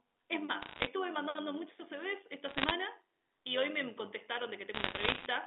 Es más, estuve mandando muchos CVs esta semana y hoy me contestaron de que tengo una entrevista.